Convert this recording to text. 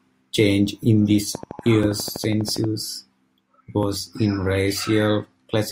change in this year's census was in racial